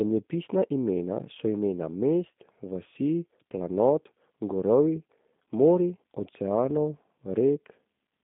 zemljepisna imena so imena mest, vasi, planot, gorovij, morij, oceanov, rek ...